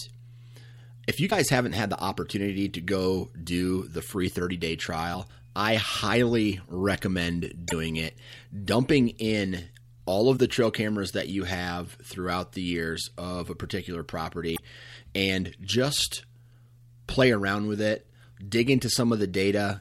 if you guys haven't had the opportunity to go do the free 30 day trial, I highly recommend doing it. Dumping in all of the trail cameras that you have throughout the years of a particular property and just play around with it dig into some of the data